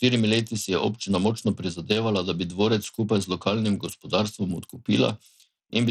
štirimi leti si je občina močno prizadevala, da bi dvorec skupaj z lokalnim gospodarstvom odkupila in